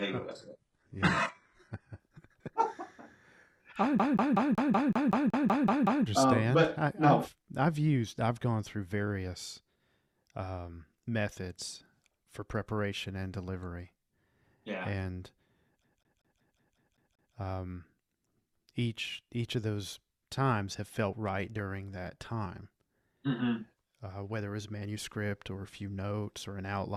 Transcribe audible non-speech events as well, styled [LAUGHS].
tell you what I said. Yeah. [LAUGHS] I understand. Um, but I, no. I've, I've used, I've gone through various um, methods for preparation and delivery. Yeah. And um, each each of those times have felt right during that time. Mm-hmm. Uh, whether it was manuscript or a few notes or an